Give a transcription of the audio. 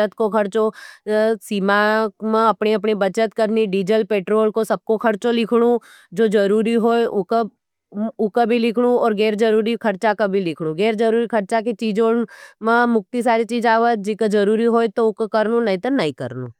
को खरचो, सीमा अपने-अपनी बज़ट करनी, डेजल, पेट्रोल को सबको खर्चो लिखनू। जो जरूरी होई उको भी लिखनू और गेर जरूरी खर्चा का भी लिखनू, गेर जरूरी खर्चा की चीज़ों में मुक्ती सारी चीज़ा जीक जरूरी होई तो करनू, नहीं तो नहीं करनू।